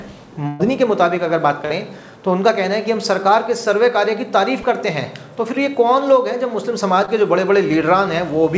मदनी के मुताबिक अगर बात करें तो उनका कहना है कि हम सरकार के सर्वे कार्य की तारीफ़ करते हैं तो फिर ये कौन लोग हैं जब मुस्लिम समाज के जो बड़े बड़े लीडरान हैं वो भी